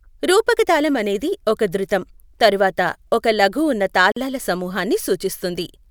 రూపక తాళం అనేది ఒక ధృతం, తరువాత ఒక లఘు ఉన్న తాళాల సమూహాన్ని సూచిస్తుంది.